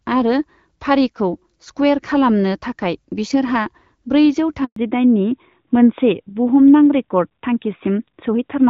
आरो फारिखौ स्कुवेर खालामनो थाखाय बिसोरहा ब्रैजौ थामजिदाइननि मोनसे बुहुमनां रेकर्ड थांखिसिम सोहैथारनांगौमोन।